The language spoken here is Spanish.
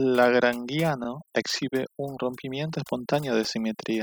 lagrangiano exhibe un rompimiento espontáneo de simetría.